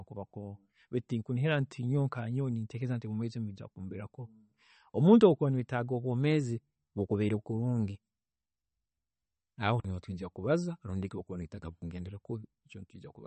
kuba kulungi, baitu tinkunihira nyowe nka nyowe ninteekereza nti nyowe nkanyowe ninjya kuba kubi, omuntu obu okuba noyetaaga nti obwoomeezi bukubeere kulungi, aho niho tukwiija kubaza rundi ki obu okuba noyetaaga bukugendere kubi noija